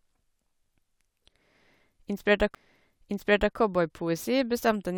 Inspirert av cowboypoesi bestemte en